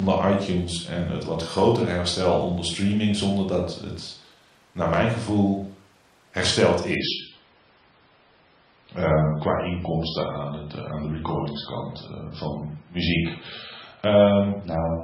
onder iTunes en het wat groter herstel onder streaming, zonder dat het, naar mijn gevoel, hersteld is. Ehm, qua inkomsten aan, het, eh, aan de recordingskant eh, van muziek. Ehm, nou,